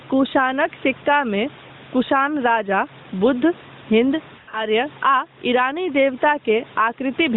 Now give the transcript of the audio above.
कुषाणक सिक्कामे कुषाण राजा, बुद्ध, हिन्द आर्य आ ईरानी देवता के आकृति